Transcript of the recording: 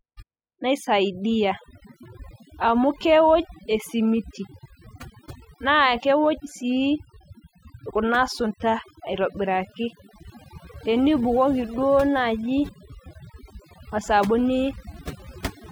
naisaidia amu kewoj esimiti, naa kewoj sii kuna sunda aitobiraki, tenibukoki duo naaji osabuni